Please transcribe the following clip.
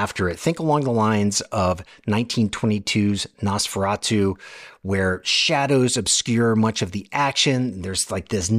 after it. Think along the lines of 1922's Nosferatu where shadows obscure much of the action. There's like this